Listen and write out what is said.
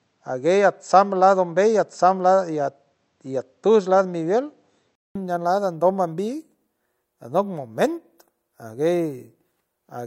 aguey atsam lado embey atsam la latushlay am miguel gñunan nada dom ambi anom momen aguey,